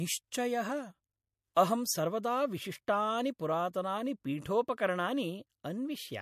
निश्चयः! अहं सर्वदा विशिष्टानि पुरातनानि पीठोपकरणानि अन्विष्यामि।